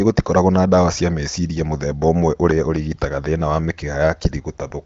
gũtikoragwo na ndawa cia meciria mũthemba ũmwe ũrĩa ũrigitaga thĩna wa mĩkiha ya hakiri gũtathũka